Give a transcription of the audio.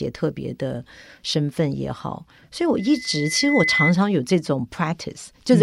特别的身份也好，所以我一直其实我常常有这种 practice，就是